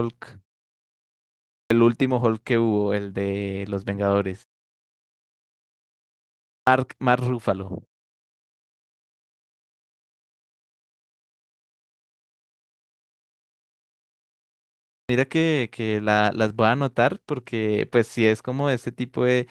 Hulk, el último Hulk que hubo, el de Los Vengadores. Mark, Mark Ruffalo. mira que, que la- las voy a anotar porque pues si es como este tipo de,